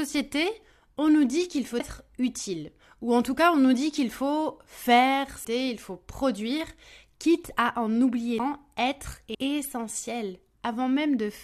société, on nous dit qu'il faut être utile, ou en tout cas on nous dit qu'il faut faire sans s'arrêter, il faut produire, quitte à en oublier Pourtant, être est essentiel, avant même de